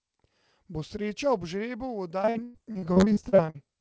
Bo sreča ob žrebu v oddaji njegovi strani?